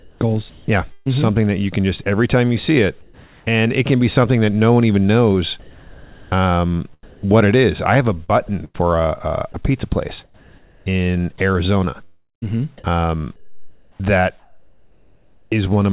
goals. Yeah, mm-hmm. something that you can just every time you see it, and it can be something that no one even knows um, what it is. I have a button for a, a pizza place in Arizona mm-hmm. um, that is one of